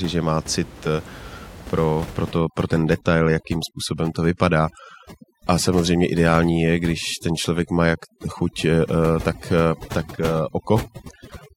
že má cit eh, pro, pro, to, pro ten detail, jakým způsobem to vypadá. A samozřejmě ideální je, když ten člověk má jak chuť, eh, tak, eh, tak oko,